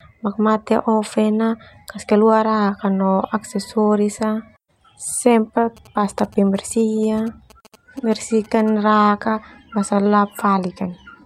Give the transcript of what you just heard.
Mate oven na kaskeluar rak no aksesoris semprot pasta pembersih basa sona lap falik.